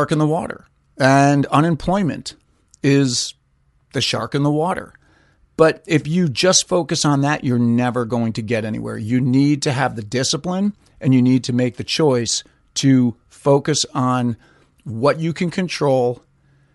in the water, and unemployment is the shark in the water. But if you just focus on that, you're never going to get anywhere. You need to have the discipline and you need to make the choice to focus on what you can control